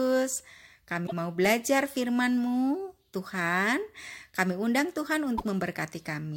Kami mau belajar firman-Mu, Tuhan. Kami undang Tuhan untuk memberkati kami